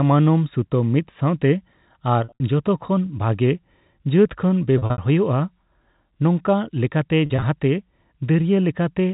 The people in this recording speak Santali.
ᱥᱟᱢᱟᱱᱚᱢ ᱥᱩᱛᱟᱹᱢ ᱢᱤᱫ ᱥᱟᱣᱛᱮ ᱟᱨ ᱡᱷᱚᱛᱚᱠᱷᱚᱱ ᱵᱷᱟᱜᱮ ᱡᱟᱹᱛ ᱠᱷᱚᱱ ᱵᱮᱣᱦᱟᱨ ᱦᱳᱭᱳᱜᱼᱟ, ᱱᱚᱝᱠᱟ ᱞᱮᱠᱟᱛᱮ ᱡᱟᱦᱟᱸᱛᱮ ᱫᱟᱹᱨᱭᱟᱹ ᱞᱮᱠᱟᱛᱮ